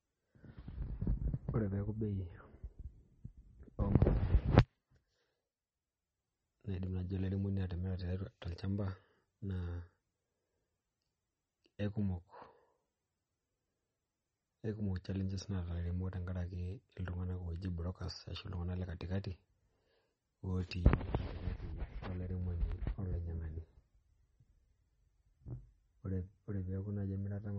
Ore peeku bei o naidim nai atimira olairemoni tolchamba naa ekumok naataa ilairemok tenkaraki iltunganak ooji brokers ashu iltunganak le katikati otii katikati olairemoni olainyang'ani Ore peeku nai emirata